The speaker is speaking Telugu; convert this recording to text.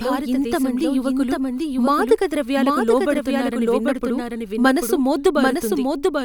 భారతదేశంలో ఇంతమంది యువకులు మాదకద్రవ్యాలకు లోబడుతున్నారని విన్నప్పుడు మనసు